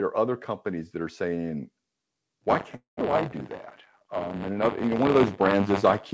are other companies that are saying, why can't do I do that? Um, and another, you know, one of those brands is IKEA. How